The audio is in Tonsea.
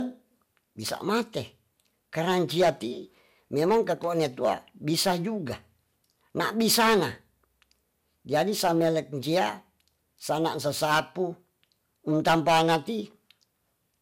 bisa mate karanciati memang kakoneatua bisa juga na bisa na jadi samelek jia sanaan sasapu untapangati